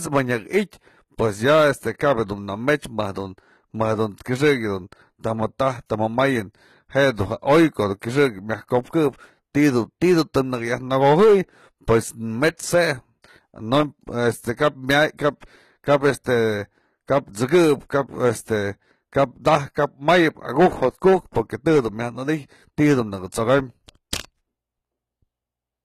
mëjk nyaka i'ityë, pues ya este kaba du na mech më jedun më jedun kyëxëk dun të më taj, të jë mayën, je'e du ja oy, ko'o du kyëxëk myajko'opkëp ti'i du tënëkë yaj nëkojey pues mët's je, no im; este kap t'sëkëp este kap taj kap mayëp aku'uk jo'ot ku'uk porque të du myajnëdyj ti'i du nëkë t'sokam.